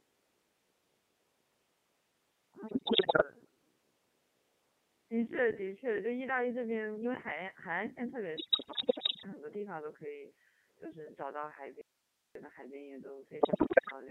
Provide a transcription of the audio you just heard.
啊，对的，的确的确，就意大利这边，因为海岸海岸线特别长嘛，所以其实很多地方都可以，就是找到海边，边的海边也都非常的漂